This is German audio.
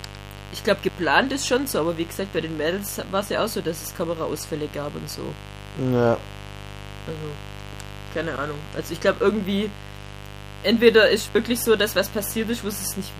Ich glaube, geplant ist schon so, aber wie gesagt, bei den Mädels war es ja auch so, dass es Kameraausfälle gab und so. Ja. Also, keine Ahnung. Also ich glaube irgendwie, entweder ist wirklich so, dass was passiert ist, wo sie es nicht